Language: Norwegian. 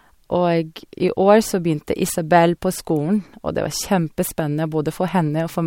Og i år så begynte Isabell på skolen, og det var kjempespennende, både for henne og for